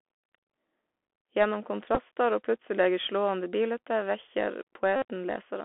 Gjennom kontrastar og plutselege slåande bilete vekkjer poeten lesaren.